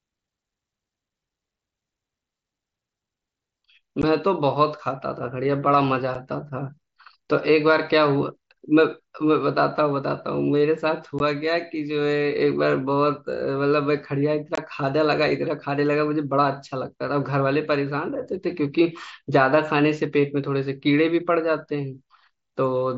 मैं तो बहुत खाता था खड़िया बड़ा मजा आता था तो एक बार क्या हुआ मैं मैं बताता हूँ बताता हूँ मेरे साथ हुआ क्या कि जो है एक बार बहुत अ, मतलब मैं खड़िया इतना खाने लगा इतना खाने लगा मुझे बड़ा अच्छा लगता था अब घर वाले परेशान रहते थे क्योंकि ज्यादा खाने से पेट में थोड़े से कीड़े भी पड़ जाते हैं तो